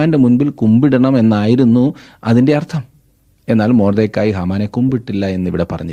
മുൻപിൽ കുമ്പിടണം എന്നായിരുന്നു അതിൻ്റെ അർത്ഥം എന്നാൽ മോർദേക്കായി ഹാമാനെ കുമ്പിട്ടില്ല എന്നിവിടെ